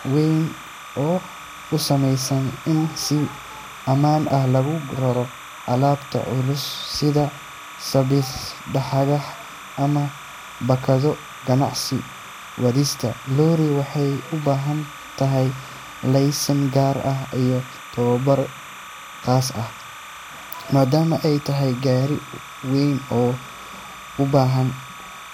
weyn oo u saamaxaya in si ammaan ah loogu raro alaabo culus sida sibidh, dhagax, ama baakado ganacsi. Wadista lorry waxay u baahan tahay laysan gaar ah iyo tababar khaas ah maadaama ay tahay gaari waaweyn oo u baahan